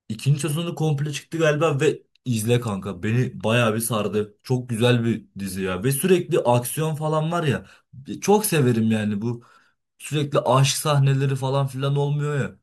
İkinci sezonu komple çıktı galiba ve izle kanka. Beni bayağı bir sardı. Çok güzel bir dizi ya. Ve sürekli aksiyon falan var ya. Çok severim yani bu. Sürekli aşk sahneleri falan filan olmuyor ya.